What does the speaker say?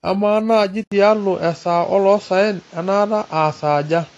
amaa naaji tialo esaa oloosaen enaata aasaaja